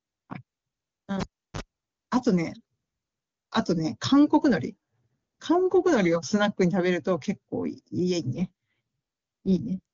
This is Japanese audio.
あうあとね、あとね、韓国海苔。韓国海苔をスナックに食べると結構いいね。いいね。